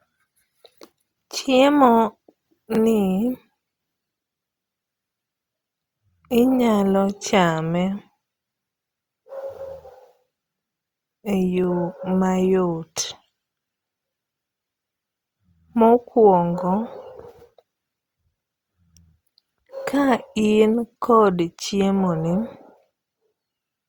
Chiemo ni inyalo chame e yo mayot. Mokuongo, ka in kod chiemo ni